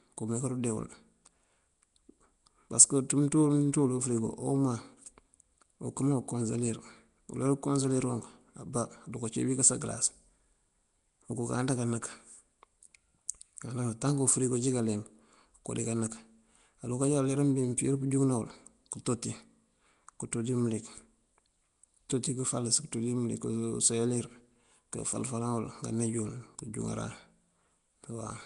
kërunko dee wul. Pasëk bëţú bí mënţú wël dí furigo ën muwa okëmee këkogëlir, uler wí mukogëlirunk abá aruka cí wíiţësa ngëlas, bukun kanţa kanëk. Tanka ufurigo cí kaleemp ukoo dika nëk. Uruka já uler bí mëfíir wí kajúŋëna wël këtoti kënţú dí mëlik, këtoti kafalës kënţú dí mëlik useyalir, këfal falan wël kanij wësl kajúŋaran waw.